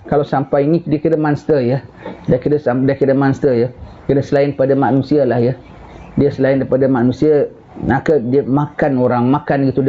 Kalau sampai ni dia kira monster ya. Dia kira dia kira monster ya. Kira selain pada manusia lah ya. Dia selain daripada manusia maka dia makan orang, makan gitu